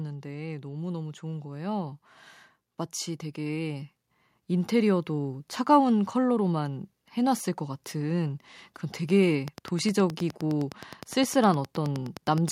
있었는데 너무너무 좋은 거예요. 마치 되게 인테리어도 차가운 컬러로만 해놨을 것 같은 그런 되게 도시적이고 쓸쓸한 어떤